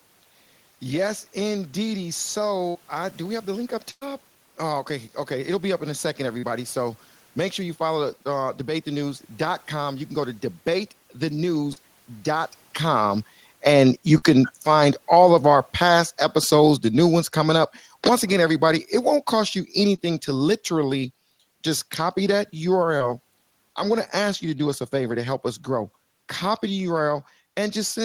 Yes, indeedy. So, I do we have the link up top? Oh, okay, okay. It'll be up in a second, everybody. So make sure you follow the, uh, debatethenews.com. You can go to debatethenews.com and you can find all of our past episodes, the new ones coming up. Once again, everybody, it won't cost you anything to literally just copy that URL. I'm going to ask you to do us a favor to help us grow. Copy the URL and just send